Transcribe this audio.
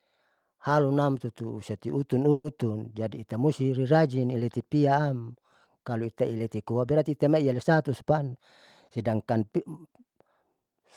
alunam tutuhusati utun utun jadi itamusti irajin ileti piaam kalo ita iletikoa berarti itamai ialisa tesupan sidangkan